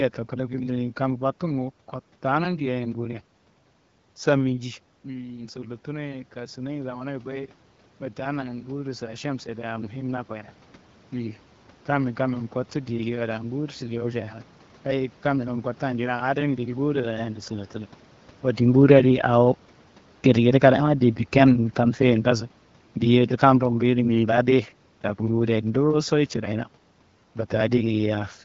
toku kla killoyiye, kam kottungu, kottanun diaye nguria saminji huh sollotunoyi ye, kassunoyi ye, samana yukoyi ye. Wote adi nangando, nguriso, ašemso, aa mihim nakoyina, huh kammu n kammu n kottu diye geyiwa nguriso geyi walja, hayi kammu n kammu n kotta njirea adin. Wote nguri adi awo gedegede kadaa na diye, bike n kamkuye n ngaso diye kam rumbu ye rimi adiyi toku nguri adi nduwusoyi cirayina. Wote adi geyi,